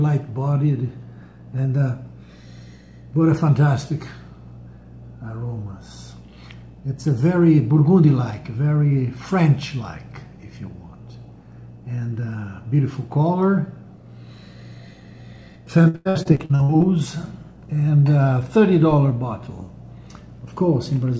light bodied, and uh, what a fantastic aromas. It's a very Burgundy-like, very French-like, if you want, and uh, beautiful color, fantastic nose, and uh, $30 bottle. Of course, in